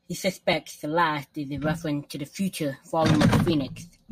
He suspects the last is a reference to the "Future" volume of "Phoenix".